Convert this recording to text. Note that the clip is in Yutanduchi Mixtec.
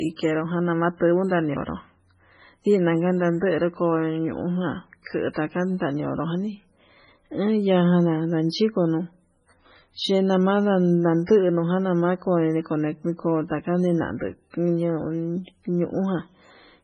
nikeru jan nama kuten nañiuru ndinan ka'a nandero koi ñujan, keto kanda ñiunro yoni inda nda jandachiko nuu chenamada, ndatunujan ke ndamakui koneteka nenatuu kuñon ñuján